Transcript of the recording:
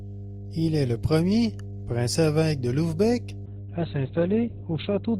Il est le premier Prince-évêque de Lübeck a s'installer au château